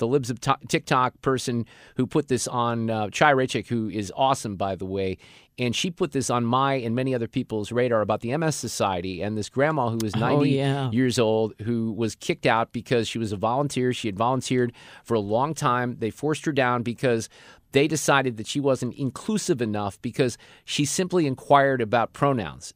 the libs of TikTok person who put this on uh, Chaya Raichik, who is awesome, by the way. And she put this on my and many other people's radar about the MS Society and this grandma who was 90 oh, yeah. years old who was kicked out because she was a volunteer. She had volunteered for a long time. They forced her down because they decided that she wasn't inclusive enough because she simply inquired about pronouns.